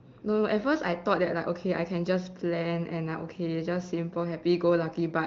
no no at first I thought that like okay I can just plan and I okay just simple happy go lucky but